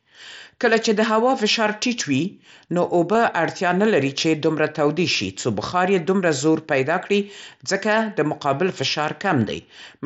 کله چې د هوا فشار ټیټ وي نو اوبه اړتیا نه لري چې دومره تودې شي څو بخار یې دومره زور پیدا کړي، ځکه د مقابل فشار کم دی.